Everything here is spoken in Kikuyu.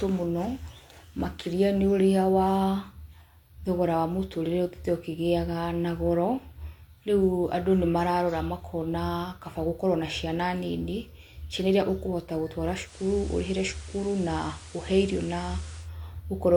mũno, makĩria nĩ ũrĩa wa thogora wa mũtũrĩre ũthiĩte ũkĩgĩaga na goro, rĩu andũ nĩ mararora makona kaba gũkorwo na ciana nini. Ciana iria ũkũhota gũtũara cukuru, ũrĩhĩre cukuru, na ũhe irio na ũkorwo